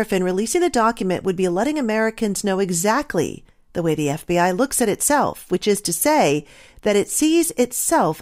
releasing the document would be letting Americans know exactly the way the FBI looks at itself, which is to say that it sees itself